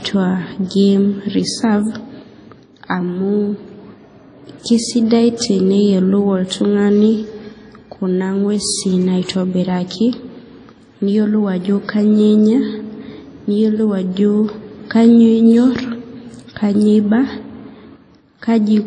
game reserve amu kesdidai teneyiolou oltungani kuna ngwesi aitobiraki neyiolou ajo kanyio enya niyiolou ajo kanyio inyor kanyio imba